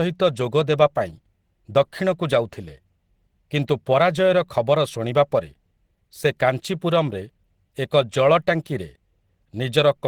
ସହିତ ଯୋଗ ଦେବାପାଇଁ ଦକ୍ଷିଣକୁ ଯାଉଥିଲେ, କିନ୍ତୁ ପରାଜୟର ଖବର ଶୁଣିବା ପରେ ସେ କାଞ୍ଚିପୁରମ୍‌ରେ ଏକ ଜଳ ଟାଙ୍କିରେ ନିଜର